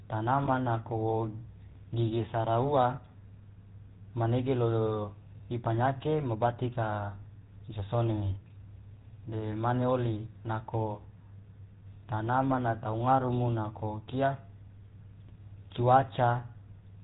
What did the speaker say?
tanaman nako wo gigisara uwa manege lo ipanyake ma bati ka jo sonenge dan mane oli nako tanaman atau ngarumu nako kia cuaca